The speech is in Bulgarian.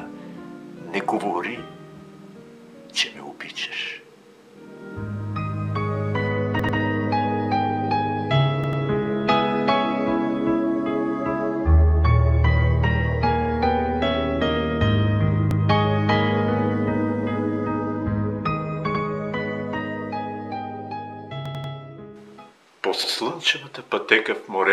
не говори, че ме обичаш. По слънчевата пътека в